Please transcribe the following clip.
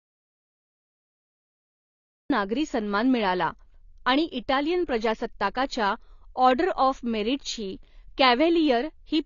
प्रजासत्ताकाचा नागरी सन्मान मिळाला आणि इटालियन प्रजासत्ताकाच्या 'ऑर्डर ऑफ मेरिट'ची 'कॅव्हॅलिअर' ही